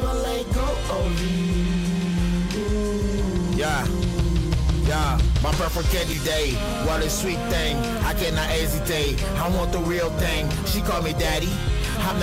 Yeah, my perfect candy day. What a sweet thing. I cannot hesitate. I want the real thing. She call me daddy. I'm